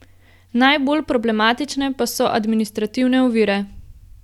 Najbolj problematične pa so administrativne ovire.